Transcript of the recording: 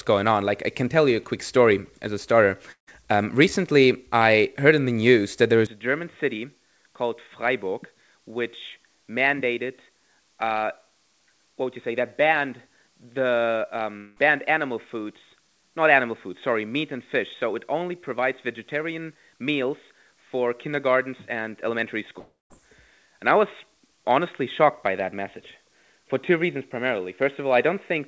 going on like i can tell you a quick story as a starter um, recently i heard in the news that there is a german city called freiburg which mandated uh, what would you say that banned the um, banned animal foods, not animal foods, sorry, meat and fish. So it only provides vegetarian meals for kindergartens and elementary schools. And I was honestly shocked by that message for two reasons primarily. First of all, I don't think that